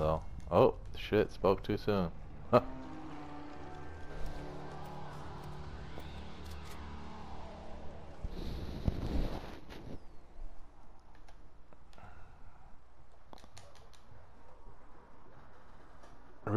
though. Oh, shit, spoke too soon.